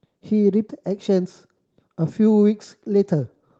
he repeated actions a few weeks later